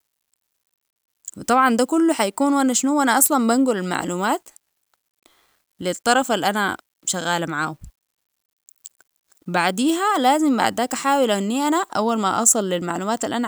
طبعا دا كلو حيكون وانا شنو وانا اصلا بنقل المعومات لي الطرف الانا شغاله معاهو بعديها لازم بعد ذاك احاول اني انا اول ما اصل للمعلومات اللي انا